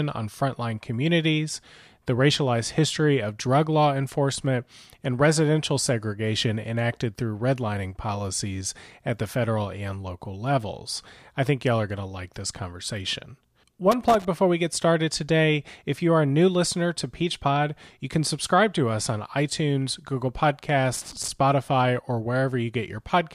on frontline communities, the racialized history of drug law enforcement, and residential segregation enacted through redlining policies at the federal and local levels. I think y'all are going to like this conversation one plug before we get started today. If you are a new listener to Peach Pod, you can subscribe to us on iTunes, Google Podcasts, Spotify, or wherever you get your